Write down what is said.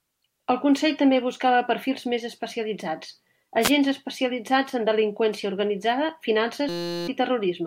El Consell també buscava perfils més especialitzats; agents especialitzats en delinqüència organitzada, finances antiterrorisme.